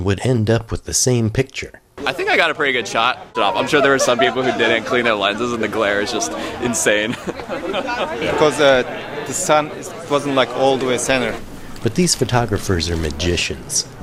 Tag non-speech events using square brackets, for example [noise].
would end up with the same picture, I think I got a pretty good shot. I'm sure there were some people who didn't clean their lenses and the glare is just insane. [laughs] because uh, the sun wasn't like all the way center. But these photographers are magicians,